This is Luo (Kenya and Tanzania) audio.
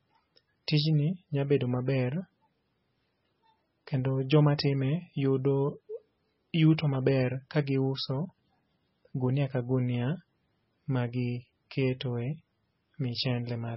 Tij ni nya bedo maber kendo joma time yudo yuto maber ka gi uso gunia ka gunia ma gi ketoe michele mar